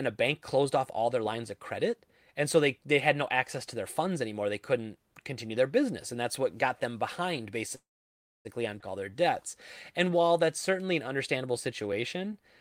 and a bank closed off all their lines of credit and so they they had no access to their funds anymore. They couldn't continue their business. And that's what got them behind basically on all their debts. And while that's certainly an understandable situation,